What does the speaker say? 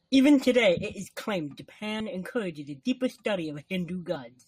Even today, it is claimed Japan encourages a deeper study of Hindu gods.